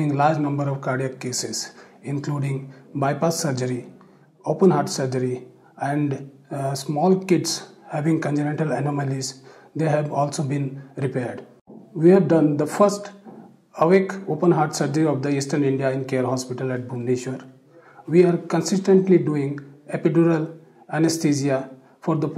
doing large number of cardiac cases including bypass surgery, open heart surgery and uh, small kids having congenital anomalies, they have also been repaired. We have done the first awake open heart surgery of the Eastern India in Care Hospital at Bhubaneswar. We are consistently doing epidural anesthesia for the